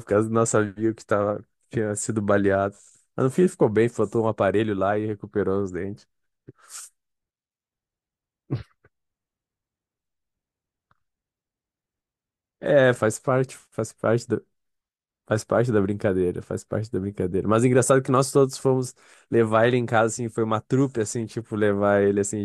por causa do nosso amigo que tava, tinha sido baleado. Mas no fim ele ficou bem, faltou um aparelho lá e recuperou os dentes. É, faz parte, faz parte da, faz parte da brincadeira, faz parte da brincadeira. Mas engraçado que nós todos fomos levar ele em casa, assim, foi uma trupe, assim, tipo, levar ele, assim,